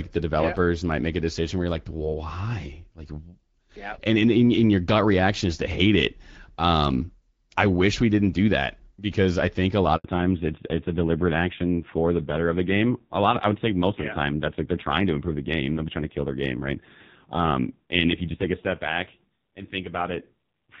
Like the developers might make a decision where you're like, well, why? Like, yeah. And in, in, in your gut reaction is to hate it. Um, I wish we didn't do that because I think a lot of times it's it's a deliberate action for the better of the game. A lot, of, I would say, most of the time, that's like they're trying to improve the game. Nobody's trying to kill their game, right? Um, and if you just take a step back and think about it